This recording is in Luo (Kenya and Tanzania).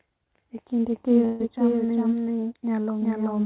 E kinde keyo, cham ne nyalo ng'iewo